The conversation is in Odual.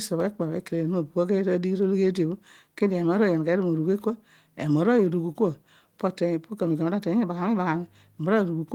tesobh okpe bho ekeli meni obo bho adigh tologhi eedibho ko dio ema arooy oneghe dio morugh ekua, ema arooy orugh kua, po ka mem kanem noteeny ibaghami blo orugh